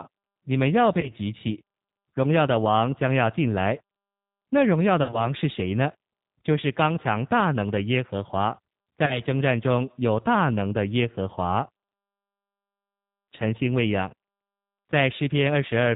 你们要被举起。荣耀的王将要进来。那荣耀的王是谁呢？就是刚强大能的耶和华，在征战中有大能的耶和华。晨星喂养，在诗篇二十二